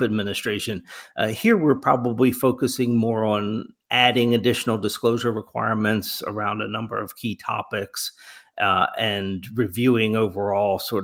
administration, uh, here we're probably focusing more on adding additional disclosure requirements around a number of key topics uh, and reviewing overall sort